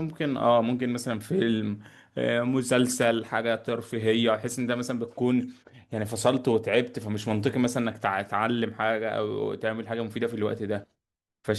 ممكن آه ممكن مثلا فيلم آه مسلسل حاجة ترفيهية أحس إن ده مثلا بتكون يعني فصلت وتعبت فمش منطقي مثلا إنك تع- تتعلم حاجة أو تعمل حاجة مفيدة في الوقت ده